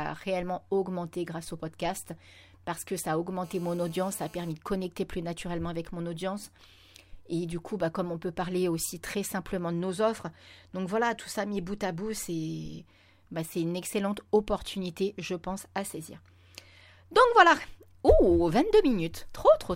a réellement augmenté grâce au podcast parce que ça a augmenté mon audience, ça a permis de connecter plus naturellement avec mon audience. Et du coup, bah, comme on peut parler aussi très simplement de nos offres, donc voilà, tout ça mis bout à bout, c'est bah, une excellente opportunité, je pense, à saisir. Donc voilà, Oh, 22 minutes. Trop, trop,